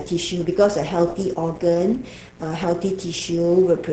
tissue because a healthy organ a healthy tissue will